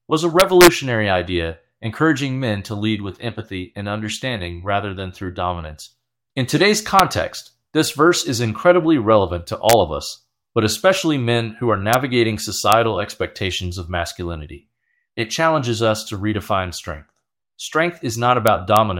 was a revolutionary idea encouraging men to lead with empathy and understanding rather than through dominance. In today's context, this verse is incredibly relevant to all of us, but especially men who are navigating societal expectations of masculinity. It challenges us to redefine strength. Strength is not about dominance